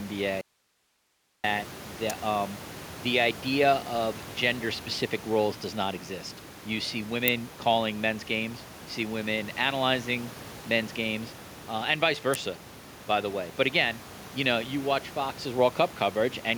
NBA that the um, the idea of gender specific roles does not exist. You see women calling men's games, see women analyzing men's games, uh, and vice versa, by the way. But again, you know, you watch Fox's World Cup coverage and